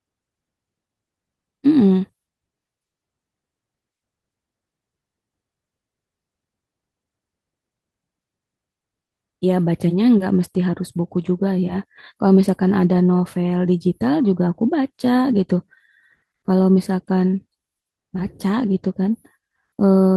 mm-mm. ya bacanya nggak mesti harus buku juga ya kalau misalkan ada novel digital juga aku baca gitu kalau misalkan baca gitu kan eh